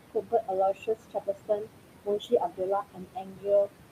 Cuthbert Aloysius Shepherdson Munshi Abdullah and Angelo